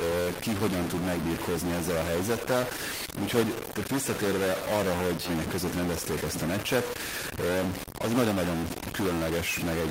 ki hogyan tud megbírkozni ezzel a helyzettel. Úgyhogy tehát visszatérve arra, hogy, körülmények között rendezték ezt a meccset, az egy nagyon-nagyon különleges, meg egy,